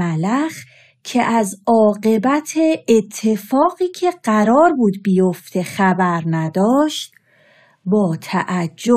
ملخ که از عاقبت اتفاقی که قرار بود بیفته خبر نداشت با تعجب